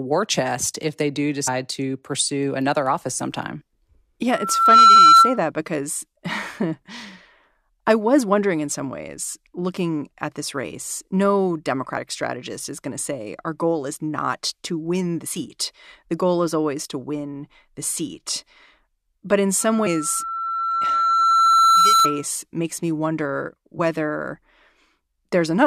war chest if they do decide to pursue another office sometime. Yeah, it's funny to hear you say that because I was wondering in some ways, looking at this race, no Democratic strategist is going to say our goal is not to win the seat. The goal is always to win the seat. But in some ways, this race makes me wonder whether there's another